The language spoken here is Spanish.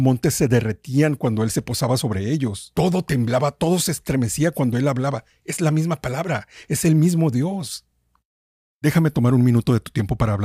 montes se derretían cuando Él se posaba sobre ellos. Todo temblaba, todo se estremecía cuando Él hablaba. Es la misma palabra, es el mismo Dios. Déjame tomar un minuto de tu tiempo para